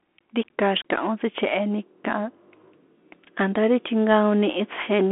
ti ika xi̱kahó tsicheheni xika a̱ndá ri tjinkaoni itsje̱ni.